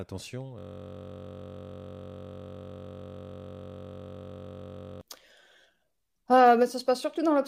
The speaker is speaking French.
attention mais ben, Ça se passe surtout dans